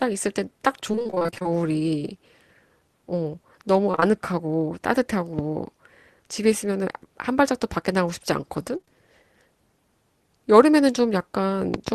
딱 있을 때 딱 좋은 거야, 겨울이. 어, 너무 아늑하고 따뜻하고 집에 있으면은 한 발짝도 밖에 나가고 싶지 않거든? 여름에는 좀 약간